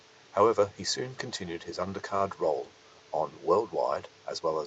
However, he soon continued his undercard role on "WorldWide" as well as